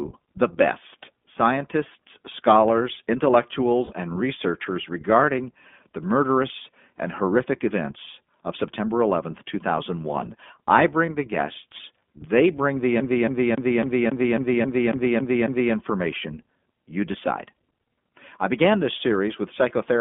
the best scientists, scholars, intellectuals, and researchers regarding the murderous and horrific events of September 11th, 2001. I bring the guests, they bring the information, you decide. I began this series with psychotherapist